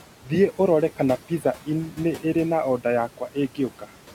Thiĩ ũrorie kana Pizza Inn nĩ ĩrĩ na order yakwa igĩũka.